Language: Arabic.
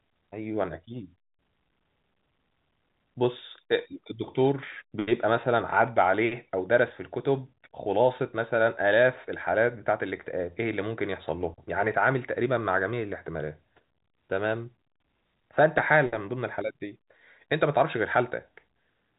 ايوه اكيد بص الدكتور بيبقى مثلا عدى عليه او درس في الكتب خلاصه مثلا الاف الحالات بتاعه الاكتئاب ايه اللي ممكن يحصل لهم يعني اتعامل تقريبا مع جميع الاحتمالات تمام فانت حاله من ضمن الحالات دي انت ما تعرفش غير حالتك